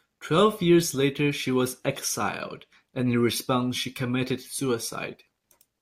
Twelve years later she was exiled, and in response she committed suicide.